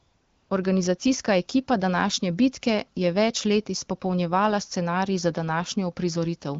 Organizacijska ekipa današnje bitke je več let izpopolnjevala scenarij za današnjo uprizoritev.